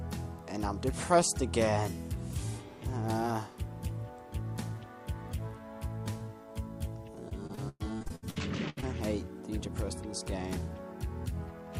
And I'm depressed again.